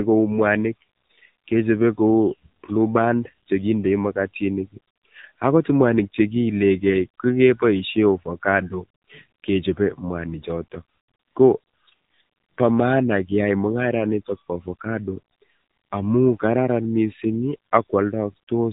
kou mwanik kechobe kou blueband chekindei makatinik akot mwanik chekiilegee kokeboisie ovacado kechobe mwanichoton. Ko bo maana keyai mungaraniton bo ovocado amun kararan missing ih ak koaldotos